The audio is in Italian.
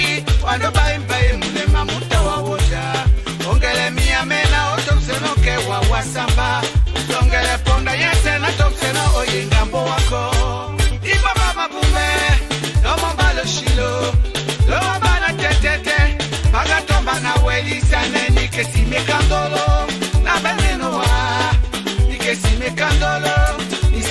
wando baimbaye mulema mutawa woja ongele miyamena otomseno ke wa wasamba utongele ponda yesena tomseno oyingambo wako ibaba mabume nomombaloshilo lowa bana tetete bagatomba na welisane nikesimekandolo